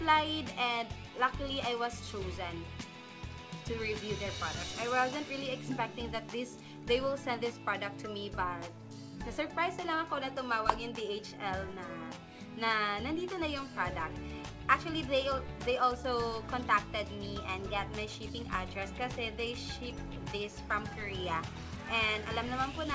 applied and luckily I was chosen to review their product. I wasn't really expecting that this they will send this product to me but na-surprise na lang ako na tumawag yung DHL na, na nandito na yung product. Actually, they, they also contacted me and got my shipping address kasi they ship this from Korea. And alam naman po